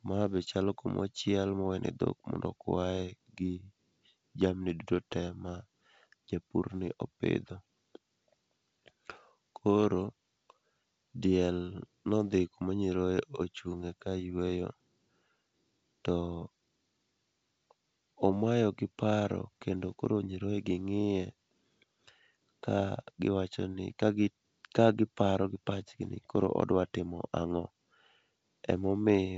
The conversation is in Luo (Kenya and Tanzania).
ma be chalo kumochiel mowene dhok mondo okwaye gi jamni duto te ma japurni opidho. koro diel nodhi kuma nyiroye ochung'e kayweyo, to omayogi paro kendo koro nyiroyegi ng'iye ka giparo gi pachgi ni koro odwa timo ang'o, emomiyo